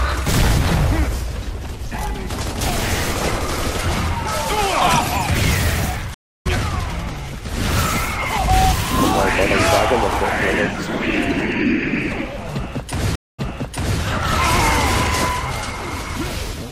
Oh my god, I'm